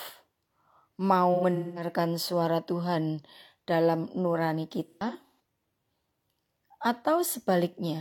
mau mendengarkan suara Tuhan dalam nurani kita, atau sebaliknya,